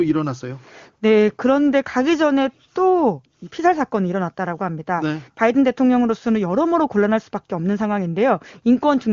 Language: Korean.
일어났어요. 네, 그런데 가기 전에 또 피살 사건이 일어났다라고 합니다. 네. 바이든 대통령으로서는 여러모로 곤란할 수밖에 없는 상황인데요. 인권